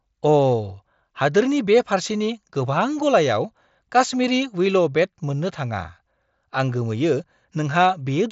अ'! हादोरनि बे फार्सेनि गोबां गलायाव काश्मीरी विलो बेट मोननो थाङा। आं गोमोयो नोंहा बेयो